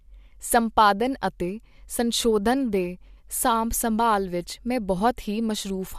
ਸੰਪਾਦਨ ਅਤੇ ਸੰਸ਼ੋਧਨਾਂ ਦੇ ਸਾਂਭ ਸੰਭਾਲ਼ ਵਿੱਚ ਮੈਂ ਬਹੁਤ ਹੀ ਮਸਰੂਫ਼